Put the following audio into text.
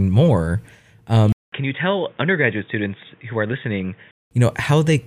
more? Um, yeah. Can you tell undergraduate students who are listening, you know, how they